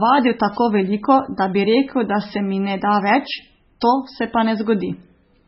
vadil tako veliko, da bi rekel, da se mi ne da več, to se pa ne zgodi.